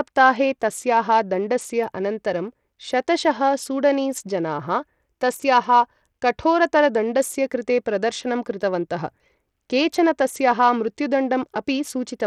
गतसप्ताहे तस्याः दण्डस्य अनन्तरं शतशः सूडनीस् जनाः तस्याः कठोरतरदण्डस्य कृते प्रदर्शनं कृतवन्तः, केचन तस्याः मृत्युदण्डम् अपि सूचितवन्तः।